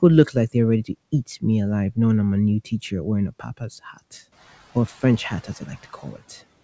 who look like they're ready to eat me alive, knowing I'm a new teacher wearing a papa's hat, or a French hat as they like to call it.